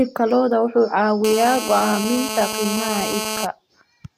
hilibka lo'da wuxuu caawiyaa go'aaminta qiimaha iibka.